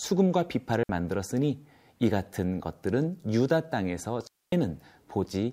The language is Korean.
수금과 비파를 만들었으니 이 같은 것들은 유다 땅에서 전에는 보지